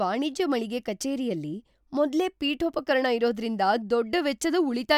ವಾಣಿಜ್ಯ ಮಳಿಗೆ ಕಚೇರಿಯಲ್ಲಿ ಮೊದ್ಲೇ ಪೀಠೋಪಕರಣ ಇರೊದ್ರಿಂದ ದೊಡ್ಡ ವೆಚ್ಚದ ಉಳಿತಾಯ್